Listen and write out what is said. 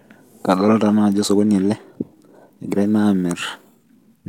Kadalta najo osokoni ele, egirai naa amir